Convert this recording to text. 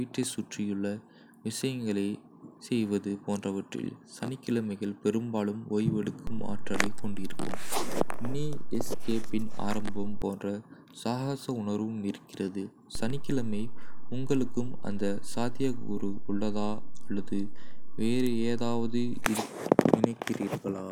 உலகெங்கிலும் உள்ள பலருக்கு பொதுவானது.